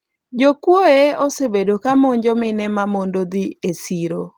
jokuoye osebedo ka monjo mine ma mondo dhi e siro